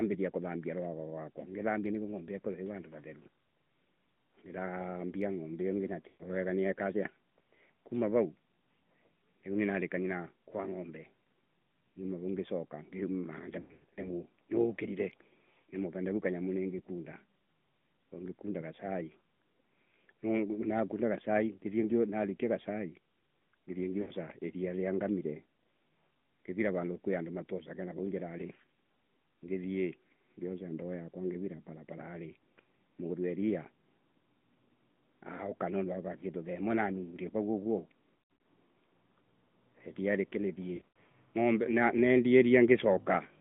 ngambiriria kuthambia rwaga. Ngithambia niguo ng’ombe iyoikorwe ii vandu vatheru. Ngithaambia ngitiga iyo niyekatia kuumavau riu ninarikania na kwa ng’ombe. Ngiuma vau ngicoka nuakirire nimuthondeku kanyamu niingikunda. Koguo ngikunda gacai. Nariia gacai ngithie ngioca iria ngamire. Ndirira vandukwiandu matwocagira navau njirari. Ngithie. ngioca ndoo yakwa ngivira baraparari. Mundu wa ina agauka nomdu agauka thha imwe na nuthu vau uguo. Iria rikinathie. Nenda iria ngicoka